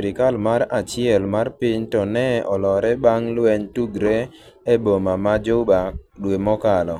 sirikal mar achiel mar piny to ne olore bang' lweny tugore e boma ma Juba dwe mokalo